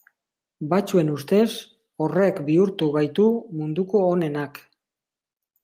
Batzuen ustez horrek bihurtu gaitu munduko onenak.